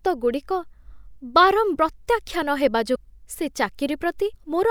ଦରଖାସ୍ତଗୁଡ଼ିକ ବାରମ୍ବାର ପ୍ରତ୍ୟାଖ୍ୟାନ ହେବା ସେ ଚାକିରି ପ୍ରତି ମୋର